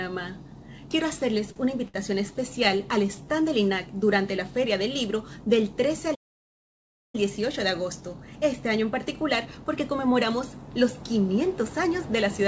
Panamá. Quiero hacerles una invitación especial al stand del INAC durante la Feria del Libro del 13 al 18 de agosto, este año en particular porque conmemoramos los 500 años de la ciudad